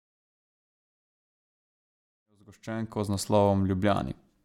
šestdeseti obletnici delovanja je posnel zgoščenko z naslovom Ljubljani.